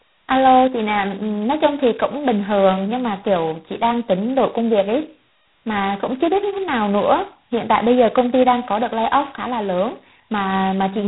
Alo chị Nam, ừ, nói chung thì cũng bình thường nhưng mà kiểu chị đang tính đổi công việc ấy mà cũng chưa biết như thế nào nữa. Hiện tại bây giờ công ty đang có được layoff khá là lớn mà mà chị